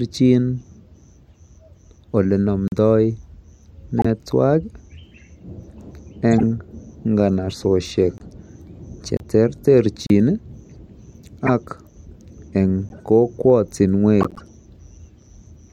olenomdoi network eng nganasosiek cheterterchin ak eng kokwotinwek